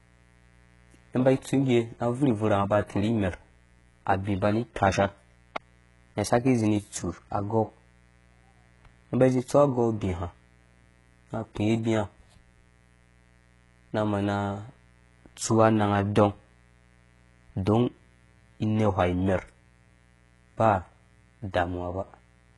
Umɛn ĩba ngge na abvuurh-bvurha, unga aba atirhi imɛr, anĩ aba ani ikpasha umɛn isaki izĩni itsu agɔui umɛn imba itsu agɔu ubiĩ hã unga akpiĩ ubiã na amana atsu ananga adɔng udon inei ha imɛr damuwaba